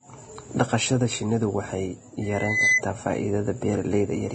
dhaqashada shinnidu waxay yarayn kartaa faa'iidada beeralayda